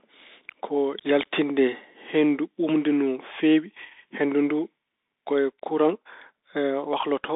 ko yaltinde henndu ɓuuɓndu no feewi. Henndu ndu ko e koraŋ wakloto